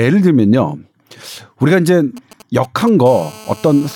예를 들면요. 우리가 이제 역한 거 어떤